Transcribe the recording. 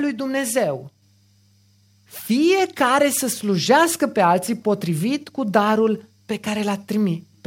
lui Dumnezeu, fiecare să slujească pe alții potrivit cu darul pe care l-a, trimi, pe